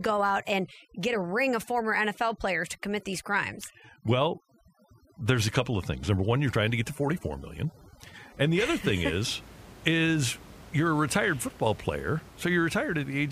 go out and get a ring of former NFL players to commit these crimes. Well, there's a couple of things. Number one, you're trying to get to forty four million, and the other thing is is you're a retired football player, so you're retired at the age